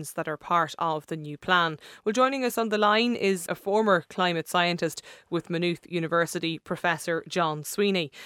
that are part of the new plan. Well, joining us on the line is a former climate scientist with Maynooth University, Professor John Sweeney.